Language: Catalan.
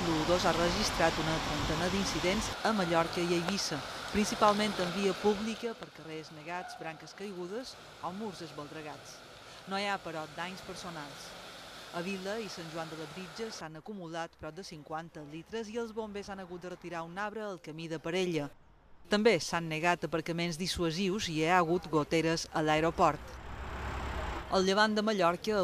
l'1-2 ha registrat una trentena d'incidents a Mallorca i Eivissa, principalment en via pública per carrers negats, branques caigudes o murs esbaldregats. No hi ha, però, danys personals. A Vila i Sant Joan de la Britja s'han acumulat prop de 50 litres i els bombers han hagut de retirar un arbre al camí de Parella. També s'han negat aparcaments dissuasius i hi ha hagut goteres a l'aeroport. Al llevant de Mallorca,